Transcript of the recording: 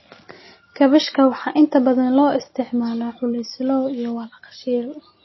Kaabashka waxaa inta badan loo isticmaalaa coleslaw iyo walaaq-shiil.